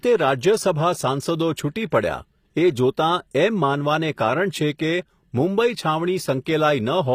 રીતે રાજ્યસભા સાંસદો છુટી પડ્યા, એ જોતાં એમ માનવાને કારણ છે કે, મુંબઈ છાવણી સંકેલાઈ ન